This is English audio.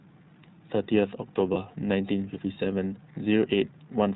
thirtieth October nineteen fifty seven zero eight one